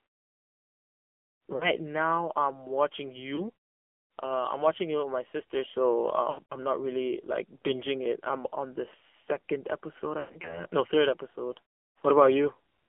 Right now, I'm watching You. Uh, I'm watching it with my sister, so um, I'm not really like binging it. I'm on the second episode, I think I am. No, third episode. What about you?